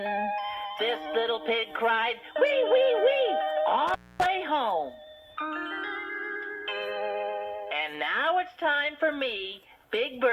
This little pig cried, wee, wee, wee, all way home now it's time for me, Big